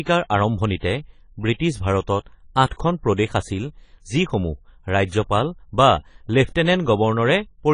শতিকাৰ আৰম্ভণিতে ব্ৰিটিছ ভাৰতত আঠখন প্ৰদেশ আছিল যিসমূহ ৰাজ্যপাল বা লেফটেনেণ্ট গৱৰ্ণৰে